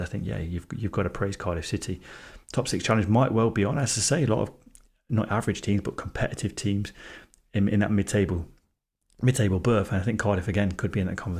I think yeah, you've you've got to praise Cardiff City. Top six challenge might well be on. As I say, a lot of not average teams, but competitive teams in, in that mid-table mid-table berth. And I think Cardiff again could be in that